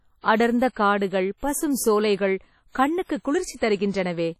அடர்ந்த காடுகள், பசும் சோலைகள், கண்ணுக்கு குளிர்ச்சி தருகின்றனவே...